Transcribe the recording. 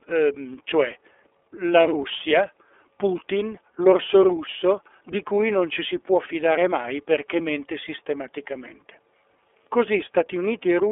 ehm, cioè la Russia, Putin, l'orso russo, di cui non ci si può fidare mai perché mente sistematicamente. Così Stati Uniti e